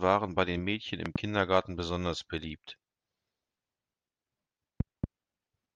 waren bei den Mädchen im Kindergarten besonders beliebt.